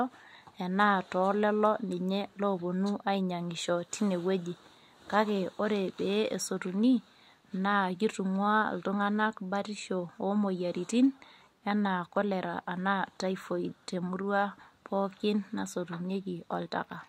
, enaa tolelo ninye loponu ainyangisho tine wueji .Kake ore pee esotuni naa kitungwaa iltunganak batisho oomoyiaritin anaa cholera anaa typhoid te murrua pookin nasotunyieki oltaka.